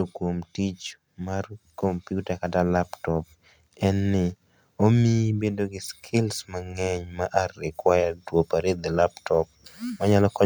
kuom tich mar kompyuta kata laptop en ni omiyi ibedo gi skills mangeny ma are required to operate the laptop. Onyalo